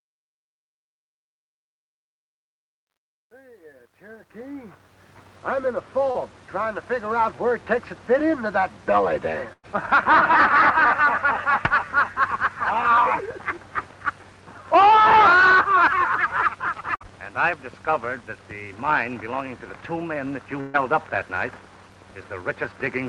Say, uh, Cherokee, I'm in a fog. Trying to figure out where Texas fit into that belly dance. and I've discovered that the mine belonging to the two men that you held up that night is the richest diggings